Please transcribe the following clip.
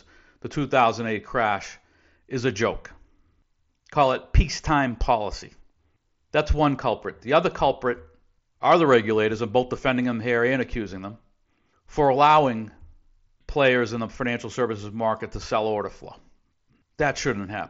the 2008 crash, is a joke call it peacetime policy. That's one culprit. The other culprit are the regulators, and both defending them here and accusing them for allowing players in the financial services market to sell order flow. That shouldn't happen.